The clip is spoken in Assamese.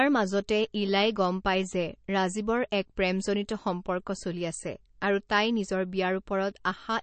মাজতে ইলাই গম পায় যে ৰাজীৱৰ এক প্ৰেমজনিত সম্পৰ্ক চলি আছে আৰু তাই নিজৰ বিয়াৰ ওপৰত আশা